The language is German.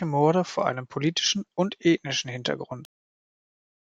Morde vor einem politischen und ethnischen Hintergrund.